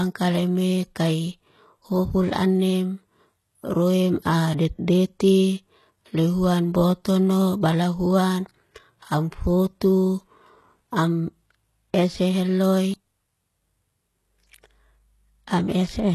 bangkala me kai hofual anem, ruem a det deti, lihuan botono balahuan. Am fotu, am ese heloy am ese